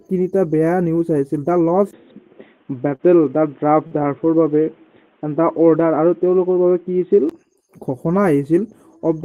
তিনিটা বেয়া নিউজ আহিছিল the loss battle the draft ডাৰফৰ বাবে দ্য অৰ্ডাৰ আৰু তেওঁলোকৰ বাবে কি হৈছিল ঘোষণা আহিছিল অৱ